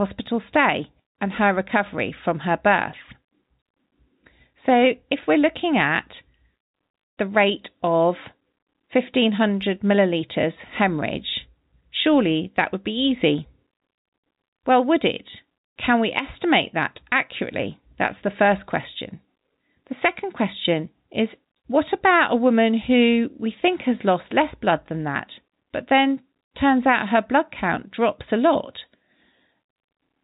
hospital stay and her recovery from her birth. So, if we're looking at the rate of 1500 millilitres hemorrhage, surely that would be easy. Well, would it? Can we estimate that accurately? That's the first question. The second question is what about a woman who we think has lost less blood than that, but then turns out her blood count drops a lot?